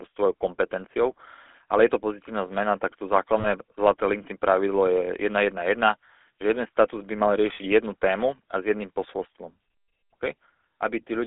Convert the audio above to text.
s tvojou kompetenciou, ale je to pozitívna zmena, tak to základné zlaté LinkedIn pravidlo je 1.1.1, že jeden status by mal riešiť jednu tému a s jedným posolstvom okay? aby tí ľudia